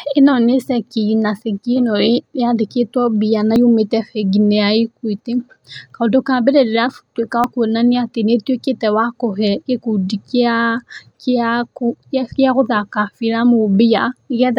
Ĩno nĩ ceki, na ceki ĩno yandĩkĩtwo mbia na yumĩte bengi-inĩ ya Equity. Kaũndũ ka mbere ndĩratuĩka kuona nĩ atĩ nĩ ĩtuĩkĩte wa kũhe gĩkundi kĩa, kĩa, gĩa gũthaka filamu mbia nĩ getha